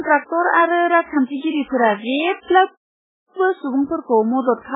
contractor आरो राजखान्थिगिरिफोरा जेब्लाबो सुबुंफोरखौ मदद